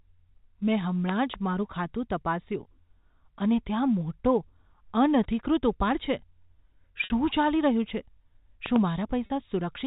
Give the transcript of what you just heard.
મેં હમણાં જ મારું ખાતું તપાસ્યું અને ત્યાં મોટો, અનધિકૃત ઉપાડ છે. શું ચાલી રહ્યું છે? શું મારા પૈસા સુરક્ષિત